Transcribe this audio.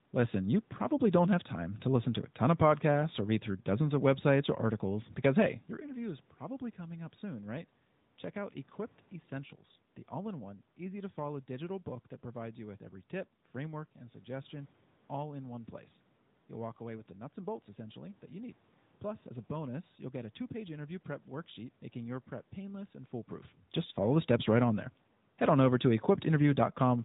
Listen, you probably don't have time to listen to a ton of podcasts or read through dozens of websites or articles because, hey, your interview is probably coming up soon, right? Check out Equipped Essentials, the all in one, easy to follow digital book that provides you with every tip, framework, and suggestion all in one place. You'll walk away with the nuts and bolts, essentially, that you need. Plus, as a bonus, you'll get a two page interview prep worksheet, making your prep painless and foolproof. Just follow the steps right on there. Head on over to equippedinterview.com